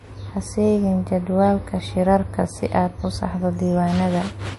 Ha seegin jadwalka shirarka si aad u saxdo diiwaanada.